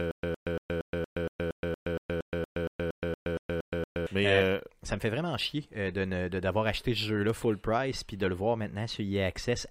Mais euh, euh, Ça me fait vraiment chier euh, de d'avoir acheté ce jeu-là full price puis de le voir maintenant sur EA Access